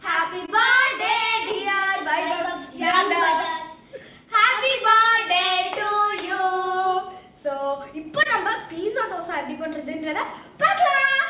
happy birthday dear வைபப்ஸ் young happy birthday to you so இப்போ நம்ம pizza dosa எப்படி பண்ணுறதுன்றத